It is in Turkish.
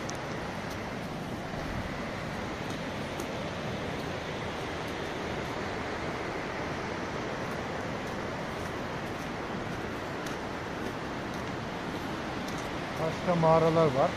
Karşıda mağaralar var.